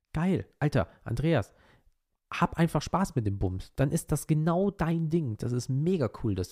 Geil. Alter, Andreas, hab einfach Spaß mit dem Bums. Dann ist das genau dein Ding. Das ist mega cool, dass